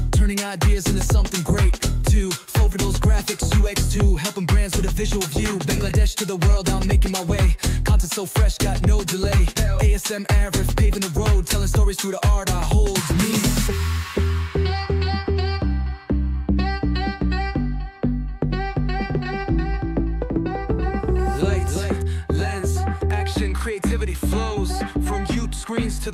Turning ideas into something great hands with a visual view Bangladesh to the world, I'm making my way Content so fresh, got no delay ASM Arif, paving the road Telling stories through the art I hold me lens, action, creativity flows From youth screens to